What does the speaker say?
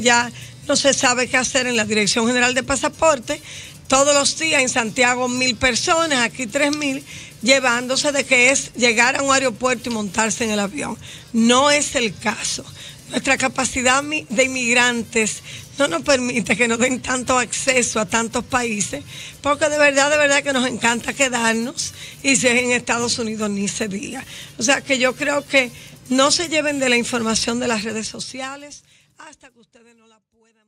ya no se sabe qué hacer en la Dirección General de Pasaporte. Todos los días en Santiago mil personas, aquí tres mil, llevándose de que es llegar a un aeropuerto y montarse en el avión. No es el caso nuestra capacidad de inmigrantes no nos permite que nos den tanto acceso a tantos países, porque de verdad, de verdad que nos encanta quedarnos y si es en Estados Unidos ni se diga. O sea que yo creo que no se lleven de la información de las redes sociales hasta que ustedes no la puedan